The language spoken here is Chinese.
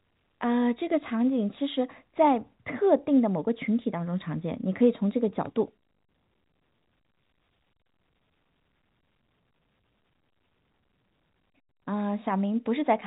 呃，这个场景其实在特定的某个群体当中常见，你可以从这个角度。啊、小明不是在开